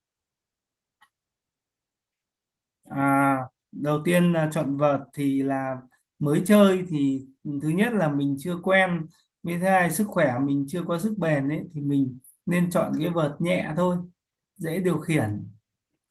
À, đầu tiên là chọn vợt thì là mới chơi thì thứ nhất là mình chưa quen với thứ hai sức khỏe mình chưa có sức bền ấy thì mình nên chọn cái vợt nhẹ thôi dễ điều khiển